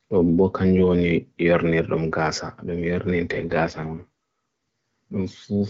lo bo kanyo ni iernir dom gasa, dom iernir te gasa man dom fufa